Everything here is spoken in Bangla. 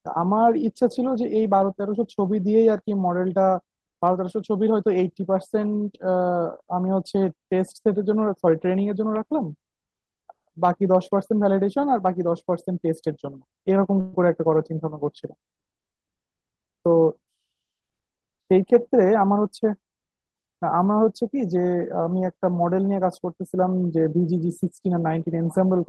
তা আমার ইচ্ছা ছিল যে এই বারো তেরোশো ছবি দিয়েই আর কি মডেলটা বারো তেরোশো ছবির হয়তো এইটটি পার্সেন্ট আমি হচ্ছে টেস্ট সেটের জন্য সরি ট্রেনিং এর জন্য রাখলাম বাকি দশ পার্সেন্ট ভ্যালিডেশন আর বাকি দশ পার্সেন্ট টেস্টের জন্য এরকম করে একটা করার চিন্তা ভাবনা করছিলাম তো সেই ক্ষেত্রে আমার হচ্ছে না, আমার হচ্ছে কি যে আমি একটা মডেল নিয়ে কাজ করতেছিলাম যে বিজিজি সিক্সটিন আর নাইনটিন এনসেম্বল